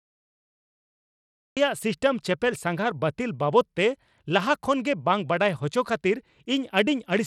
ᱟᱞᱮᱭᱟᱜ ᱥᱤᱥᱴᱤᱱ ᱪᱮᱹᱯᱮᱞ ᱥᱟᱸᱜᱷᱟᱨ ᱵᱟᱹᱛᱤᱞ ᱵᱟᱵᱚᱫᱛᱮ ᱞᱟᱦᱟ ᱠᱷᱚᱱᱜᱮ ᱵᱟᱝ ᱵᱟᱲᱟᱭ ᱦᱚᱪᱚ ᱠᱷᱟᱹᱛᱤᱨ ᱤᱧ ᱟᱹᱰᱤᱧ ᱟᱹᱲᱤᱥ